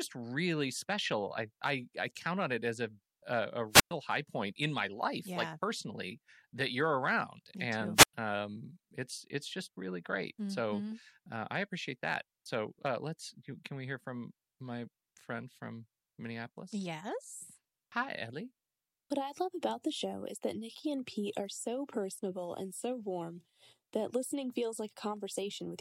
just really special I, I i count on it as a a, a real high point in my life yeah. like personally that you're around Me and um, it's it's just really great mm-hmm. so uh, i appreciate that so uh, let's can we hear from my friend from minneapolis yes hi ellie what I love about the show is that Nikki and Pete are so personable and so warm that listening feels like a conversation with